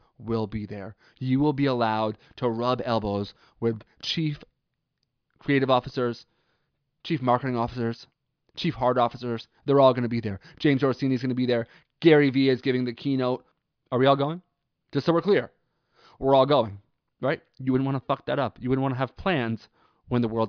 will be there. You will be allowed to rub elbows with chief creative officers, chief marketing officers, chief hard officers. They're all going to be there. James Orsini is going to be there. Gary Vee is giving the keynote. Are we all going? Just so we're clear we're all going, right? You wouldn't want to fuck that up. You wouldn't want to have plans when the world's